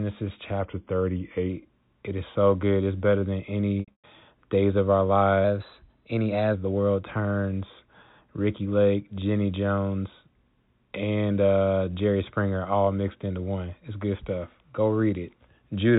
Genesis chapter 38. It is so good. It's better than any days of our lives, any as the world turns, Ricki Lake, Jenny Jones, and uh Jerry Springer all mixed into one. It's good stuff. Go read it. Judah